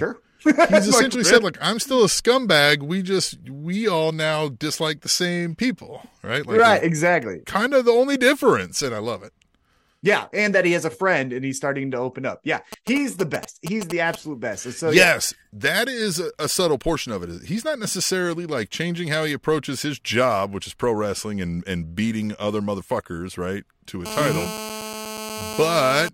sure. He's essentially like, said, like, I'm still a scumbag. We just, we all now dislike the same people, right? Like, right, exactly. Kind of the only difference, and I love it. Yeah, and that he has a friend and he's starting to open up. Yeah, he's the best. He's the absolute best. And so yes, yeah. that is a, a, subtle portion of it. He's not necessarily like changing how he approaches his job, which is pro wrestling and and beating other motherfuckers right to a title, mm-hmm. but